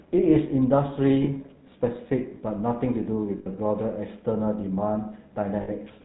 it is industry specific but nothing to do with the broader external demand dynamics